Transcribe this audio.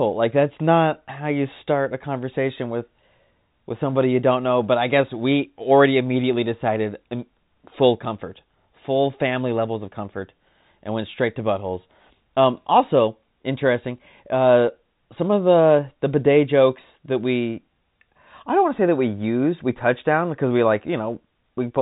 Like that's not how you start a conversation with with somebody you don't know. But I guess we already immediately decided um, full comfort, full family levels of comfort, and went straight to buttholes. Um, also interesting, uh, some of the the bidet jokes that we, I don't want to say that we used, we touched down because we like you know we